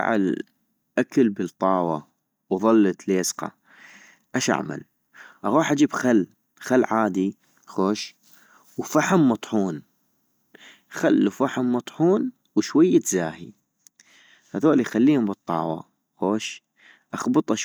واشتغل اكل بالطاوة وضلت ليزقة اش اعمل؟ - اغوح أجيب خل، خل عادي خوش، وفحم مطحون، خل وفحم مطحون وشوية زاهي ، هذولي خليهم بالطاوة خوش، اخبطا